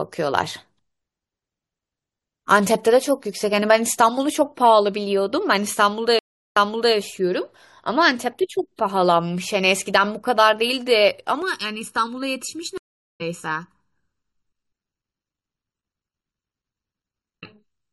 bakıyorlar. Antep'te de çok yüksek. Hani ben İstanbul'u çok pahalı biliyordum. Ben İstanbul'da yaşıyorum. Ama Antep'te çok pahalanmış. Hani eskiden bu kadar değildi. Ama yani İstanbul'a yetişmiş neredeyse.